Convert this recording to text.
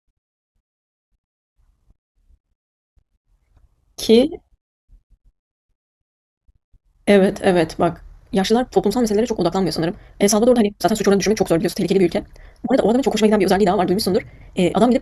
Ki Evet, evet. Bak, yaşlılar toplumsal meselelere çok odaklanmıyor sanırım. El Salvador'da hani zaten suç oranı düşürmek çok zor biliyorsun. Tehlikeli bir ülke. Bu arada o adamın çok hoşuma giden bir özelliği daha var. Duymuşsundur. Ee, adam gidip